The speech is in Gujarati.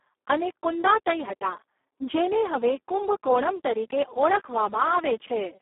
અને કુદાંતઈ હતા, જેને હવે કુંભકોણમ તરીકે ઓળખવામાં આવે છે.